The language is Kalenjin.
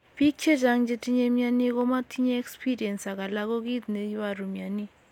Pik chechang chetinye mioni komo tinye experince ak alan ko kit ne iporu mioni.